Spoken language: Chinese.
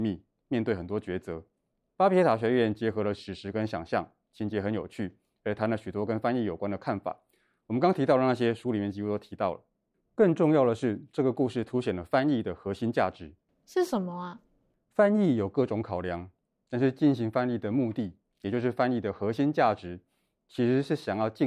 密，面对很多抉择。巴皮塔学院结合了史实跟想象，情节很有趣，也谈了许多跟翻译有关的看法。我们刚提到的那些书里面几乎都提到了。更重要的是，这个故事凸显了翻译的核心价值是什么啊？翻译有各种考量，但是进行翻译的目的，也就是翻译的核心价值，其实是想要尽